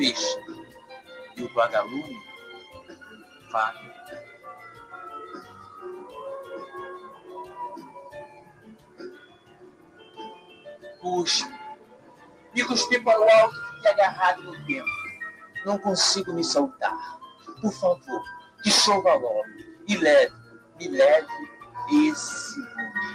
fecha e o vagalume vaga. puxa. Me cuspi para o alto e fiquei agarrado no tempo. Não consigo me soltar. Por favor, que chova logo. E leve, me leve esse momento.